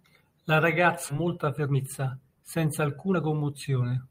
La ragazza molta fermezza, senza alcuna commozione.